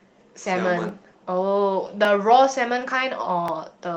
salmon oh the raw salmon kind or